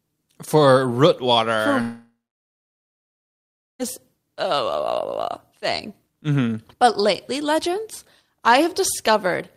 For root water. For this uh, thing. Mm-hmm. But lately, legends, I have discovered